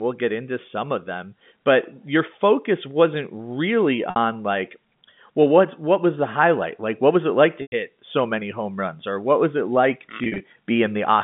we'll get into some of them, but your focus wasn't really on like well what what was the highlight? Like what was it like to hit so many home runs or what was it like to be in the